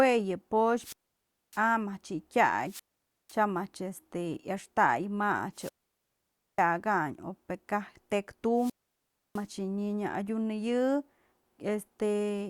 Jue yë po'oxpë am, a'ax yë tyak, tyam a'ax este, yëxtay ma a'ax tyakanyë, pë kaj tektum a'ax yë nyënë adyunëyë este,